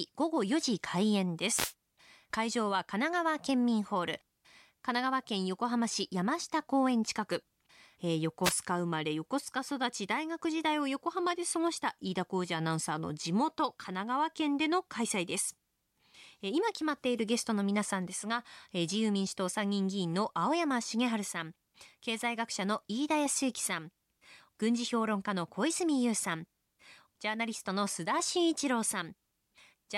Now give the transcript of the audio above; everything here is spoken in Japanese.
日午後4時開演です。会場は神奈川県民ホール。神奈川県横浜市山下公園近く。えー、横須賀生まれ、横須賀育ち、大学時代を横浜で過ごした飯田浩二アナウンサーの地元、神奈川県での開催です。えー、今決まっているゲストの皆さんですが、えー、自由民主党参議院議員の青山茂春さん、経済学者の飯田康之さん、軍事評論家の小泉優さん、ジャーナリストの須田慎一郎さん、ジ